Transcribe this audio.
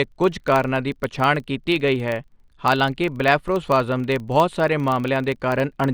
ਕੁੱਝ ਕਾਰਨਾਂ ਦੀ ਪਛਾਣ ਕੀਤੀ ਗਈ ਹੈ, ਹਾਲਾਂਕਿ ਬਲੈਫਰੋਸਫਾਜ਼ਮ ਦੇ ਬਹੁਤ ਸਾਰੇ ਮਾਮਲਿਆਂ ਦੇ ਕਾਰਨ